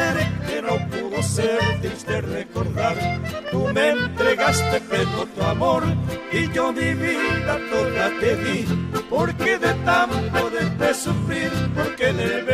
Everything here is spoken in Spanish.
que no pudo ser triste recordar. Tú me entregaste pero tu amor y yo mi vida toda te di. Porque de tanto de sufrir, porque de